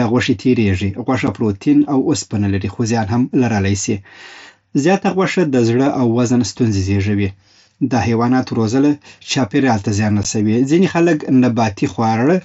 له غوښې تېرېږي. غوښه پروټین او اوسپنه لري، خو زیان هم لرلی سي. زیاته غوښه د زړه او وزن ستونزې زېږوي. د حیواناتو روزنه چاپېریال ته زیان رسوي. ځینې خلک نباتي خواړه